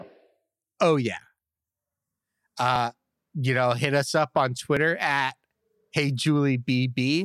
Oh, yeah. Uh, you know, hit us up on Twitter at Hey Julie BB.